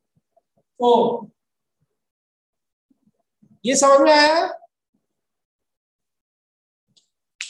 four ये समझ में आया